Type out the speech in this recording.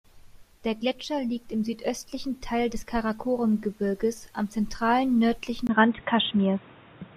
Der Gletscher liegt im südöstlichen Teil des Karakorum-Gebirges, am zentralen nördlichen Rand Kaschmirs.